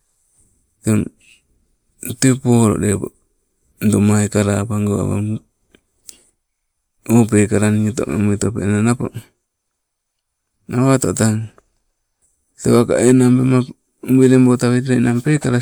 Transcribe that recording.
teng te polo lepo lomai kalapago wa, ol pekala nii otomemui nopenawato. Awa to tang, tewa ka enanag bema wele bota welila irang pekala